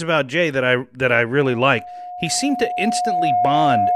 about Jay that I that I really like. He seemed to instantly bond